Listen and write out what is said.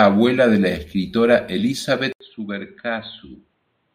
abuela de la escritora Elizabeth Subercaseaux.